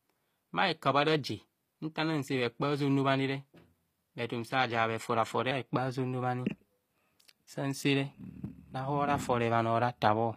bha kekabhe araje ntana se bhekpa azono bhani bhe tum saja bhefore fore bhe kpa azono bhani sasere rahor rafore bhano ratabho,